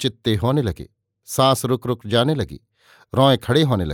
दुचित्ते होने लगे सांस रुक रुक जाने लगी रोए खड़े होने लगे